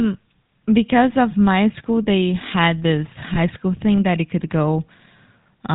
because of my school they had this high school thing that you could go